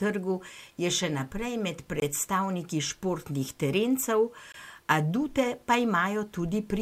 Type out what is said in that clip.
trgu je še naprej med predstavniki športnih terencev, adute pa imajo tudi